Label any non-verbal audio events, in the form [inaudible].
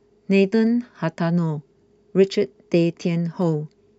Nathan [unintelligible] Richard Tay Tian Hoe